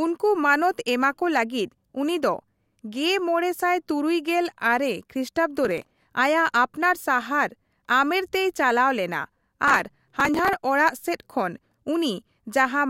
ᱩᱱᱠᱩ ᱢᱟᱱᱚᱛ ᱮᱢᱟᱠᱚ ᱞᱟᱹᱜᱤᱫ ᱩᱱᱤ ᱫᱚ ᱑᱕᱖᱙ ᱠᱷᱨᱤᱥᱴᱟᱵᱫᱚ ᱨᱮ ᱟᱭᱟᱜ ᱟᱯᱱᱟᱨ ᱥᱟᱦᱟᱨ ᱟᱢᱮᱨ ᱛᱮᱭ ᱪᱟᱞᱟᱣ ᱞᱮᱱᱟ ᱟᱨ ᱦᱟᱱᱦᱟᱨ ᱚᱲᱟᱜ ᱥᱮᱡ ᱠᱷᱚᱱ ᱩᱱᱤ ᱡᱟᱦᱟᱸ